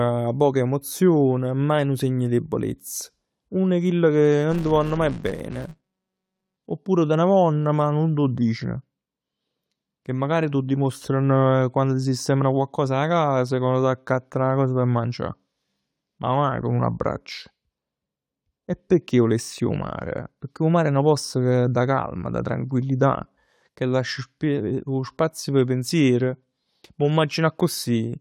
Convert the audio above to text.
poche emozioni e maje nu segno 'e debolezz. Uno 'e chill ca nun t' vonn maje bene. Oppure te ne vonn ma nun t' 'o diceno. Che magari t' 'o dimostrano quann t' sistemano coccos 'a cas. Quann t'accatt coccos p' mangià. Ma maje cu n'abbraccio. E pecchè vuless ji 'o mare? Pecchè 'o mare è nu post da calma, da tranquillità, che lascia sp- spazio p' 'e pensier m' 'o immagino accussì.